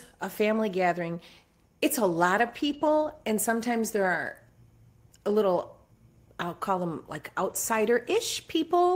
a family gathering, it's a lot of people, and sometimes there are a little, I'll call them like outsider ish people